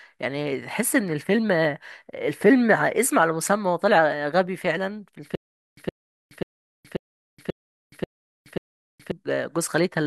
يعني تحس ان الفيلم الفيلم اسم على مسمى وطلع غبي فعلا في الفيلم جوز خالتها اللي